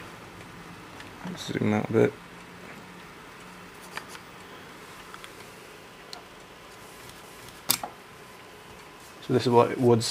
zoom out a bit so this is what it would